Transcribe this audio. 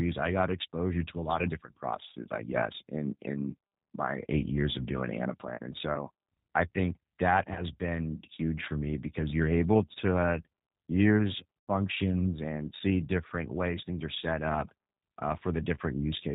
I got exposure to a lot of different processes, I guess, in in my eight years of doing Anaplan. And so I think that has been huge for me because you're able to use functions and see different ways things are set up uh, for the different use